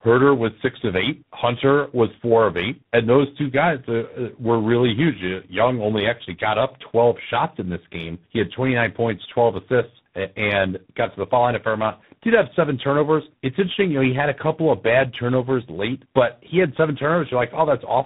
Huerter was 6 of 8, Hunter was 4 of 8, and those two guys uh, uh were really huge. Uh, Young only actually got up 12 shots shots in this game. He had 29 points, 12 assists, and got to the foul line a fair amount. Did have seven turnovers. It's interesting, you know, he had a couple of bad turnovers late, but he had seven turnovers. You're like, oh, that's